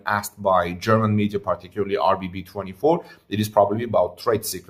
asked by German media, particularly RBB24. It is probably about trade secrets,